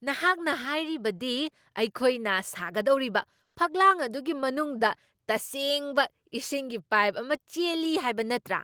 ꯅꯍꯥꯛꯅ ꯍꯥꯏꯔꯤꯕꯗꯤ ꯑꯩꯈꯣꯏꯅ ꯁꯥꯒꯗꯧꯔꯤꯕ ꯐꯛꯂꯥꯡ ꯑꯗꯨꯒꯤ ꯃꯅꯨꯡꯗ ꯇꯁꯦꯡꯕ ꯏꯁꯤꯡꯒꯤ ꯄꯥꯏꯞ ꯑꯃ ꯆꯦꯜꯂꯤ ꯍꯥꯏꯕ ꯅꯠꯇ꯭ꯔꯥ?